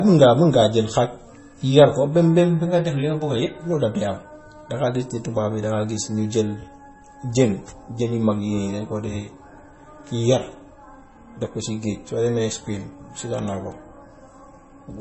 mun ngaa mun ngaa jël xar yar ko ba mu ba mu ba nga def li nga bëgg yëpp loolu daf di am dangaa gis ci tubaab yi dangaa gis ñu jël jën jën yu mag yii nii dañ ko dee kii yar, def ko si géej soo demee seetaan naa ko bu